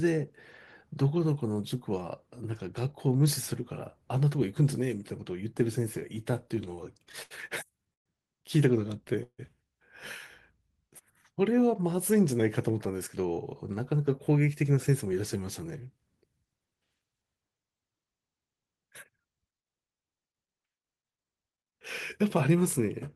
で、どこどこの塾は、なんか学校を無視するから、あんなとこ行くんじゃねえみたいなことを言ってる先生がいたっていうのは聞いたことがあって、これはまずいんじゃないかと思ったんですけど、なかなか攻撃的な先生もいらっしゃいましたね。やっぱありますね。